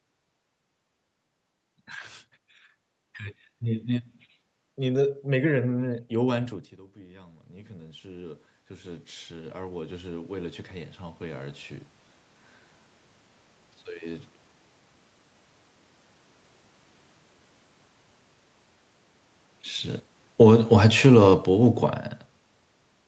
你你你的每个人的游玩主题都不一样嘛，你可能是就是吃，而我就是为了去看演唱会而去，所以是我我还去了博物馆，